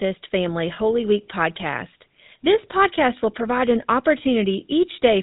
Family Holy Week podcast. This podcast will provide an opportunity each day